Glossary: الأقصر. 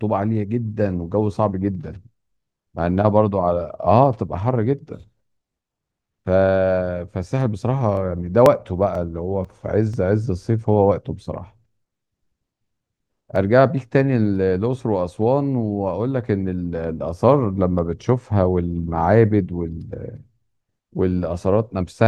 رطوبة عالية جدا والجو صعب جدا مع انها برضو على اه بتبقى حر جدا ف... فالساحل بصراحة يعني ده وقته بقى اللي هو في عز عز الصيف هو وقته بصراحة ارجع بيك تاني ل- الأقصر وأسوان واقول لك ان ال- الآثار لما بتشوفها والمعابد وال... والاثارات نفسها